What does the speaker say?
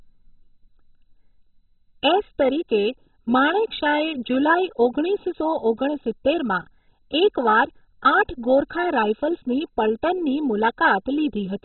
S તરીકે, માણેકશાએ જુલાઈ ઓગણીસસો ઓગણસિત્તેરમાં એક વાર આઠ ગોરખા રાઇફલ્સની પલટનની મુલાકાત લીધી હતી.